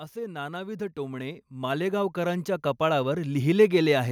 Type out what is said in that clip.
असे नानाविध टोमणे मालेगावकरांच्या कपाळावर लिहिले गेले